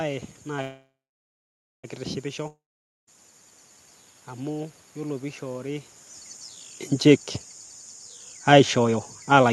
naa kitishipisho, amu yiolo pishoori e cheque, aishooyo alakie